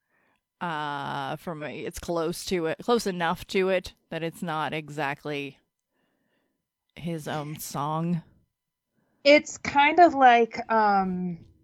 uh, from mean, it's close to it, close enough to it that it's not exactly his own song. It's kind of like um,